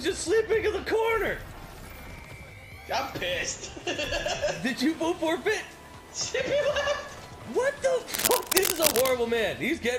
just sleeping in the corner. I'm pissed. Did you vote forfeit? Chippy left. What the fuck? This is a horrible man. He's getting.